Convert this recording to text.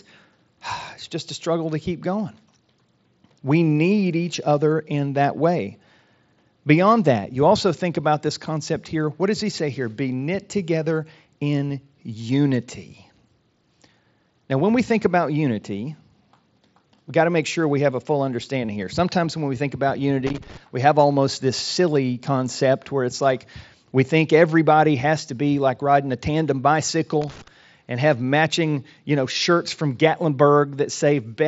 it's just a struggle to keep going. We need each other in that way. Beyond that, you also think about this concept here. What does he say here? Be knit together in unity. Now, when we think about unity, we've got to make sure we have a full understanding here. Sometimes when we think about unity, we have almost this silly concept where it's like we think everybody has to be like riding a tandem bicycle and have matching, you know, shirts from Gatlinburg that say best